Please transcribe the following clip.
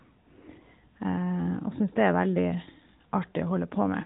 Og syns det er veldig artig å holde på med.